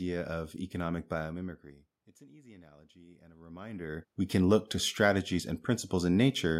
idea of economic biomimicry. It's an easy analogy and a reminder we can look to strategies and principles in nature